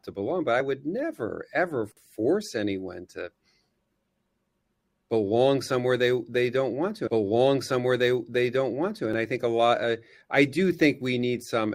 to belong, but I would never, ever force anyone to belong somewhere they, they don't want to. And I think a lot, uh, I do think we need some,